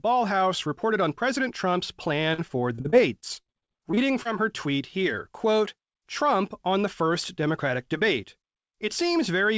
Ballhaus reported on President Trump's plan for the debates. Reading from her tweet here, quote, Trump on the first Democratic debate. It seems very